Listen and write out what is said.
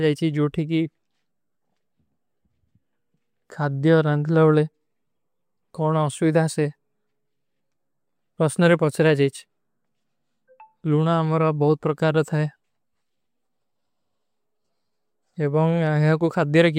ଜାଈଚୀ ଜୋ ଥୀ କି ଖାଧ୍ଯା ରାଂଧ୍ଯାରେ କୌନ ଅସ୍ଵିଧା ସେ ପ୍ରସ୍ନରେ ପଚ୍ରାଜେଚ। ଲୂନା ଅମରା ବହୁତ ପରକାରତ ହୈ ଏବାଂଗ ହେପାରୀ କୋ ଖାଧ୍ଯା ରାଂଧ୍ଯାରେ